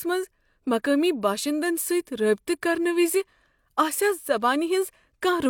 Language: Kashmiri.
منٛز مقٲمی باشندن سۭتۍ رٲبطہٕ کرنہٕ وِزِ آسیا زبانہِ ہٕنٛز کانٛہہ